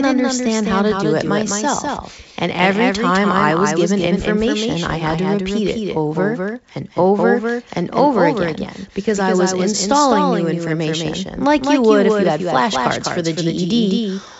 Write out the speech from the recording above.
didn't understand how to do it myself. And every time I was given information, I had to repeat it over and over and over again because I was installing new information, like you would if you had flashcards for the GED